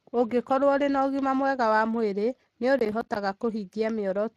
Ũngĩkorũo ũrĩ na ũgima mwega wa mwĩrĩ, nĩ ũrĩhotaga kũhingia mĩoroto